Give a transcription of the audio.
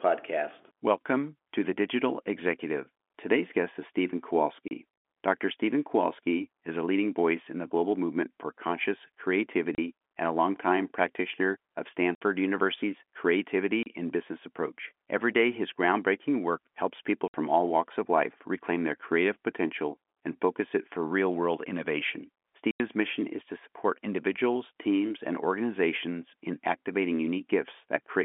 Podcast. Welcome to the Digital Executive. Today's guest is Steven Kowalski. Dr. Steven Kowalski is a leading voice in the global movement for conscious creativity and a longtime practitioner of Stanford University's Creativity in Business approach. Every day, his groundbreaking work helps people from all walks of life reclaim their creative potential and focus it for real world innovation. Steven's mission is to support individuals, teams, and organizations in activating unique gifts that create